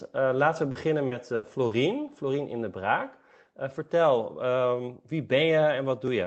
laten we beginnen met Florien, Florien in de Braak. vertel, ehm, wie ben je en wat doe je?